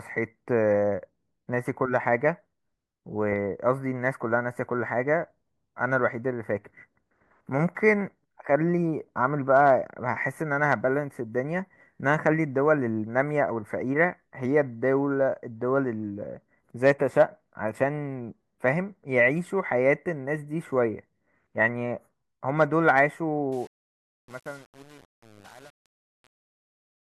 صحيت آه، ناسي كل حاجة وقصدي الناس كلها ناسية كل حاجة انا الوحيد اللي فاكر ممكن اخلي اعمل بقى هحس ان انا هبالانس الدنيا ان انا اخلي الدول النامية او الفقيرة هي الدولة الدول ال- ذات شأن عشان فاهم يعيشوا حياة الناس دي شوية يعني هما دول عاشوا مثلا نقول العالم الأول